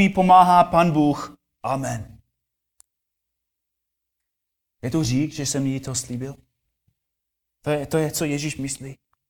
mi pomáhá Pan Bůh. Amen. Je to řík, že jsem jí to slíbil? To je, to je co Ježíš myslí.